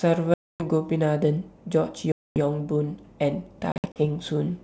Saravanan Gopinathan George Yong Boon and Tay Kheng Soon